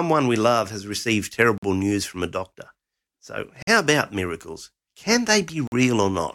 someone we love has received terrible news from a doctor. So, how about miracles? Can they be real or not?